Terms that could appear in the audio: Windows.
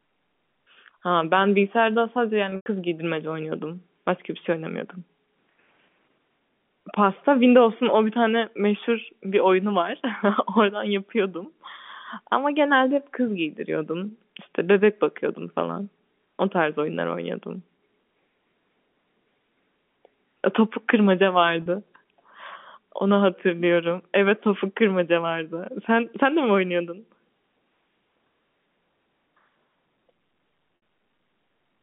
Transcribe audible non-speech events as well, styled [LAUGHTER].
Ha, ben bilgisayarda sadece yani kız giydirmece oynuyordum. Başka bir şey oynamıyordum. Pasta Windows'un o bir tane meşhur bir oyunu var. [LAUGHS] Oradan yapıyordum. Ama genelde hep kız giydiriyordum. İşte bebek bakıyordum falan. O tarz oyunlar oynuyordum. E, Topuk kırmaca vardı. Onu hatırlıyorum. Evet topuk kırmaca vardı. Sen sen de mi oynuyordun?